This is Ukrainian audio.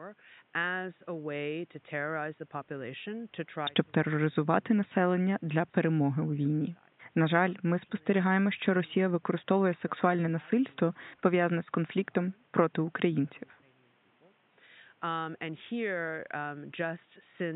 щоб тероризувати населення для перемоги у війні. На жаль, ми спостерігаємо, що Росія використовує сексуальне насильство пов'язане з конфліктом um, проти українців. З um,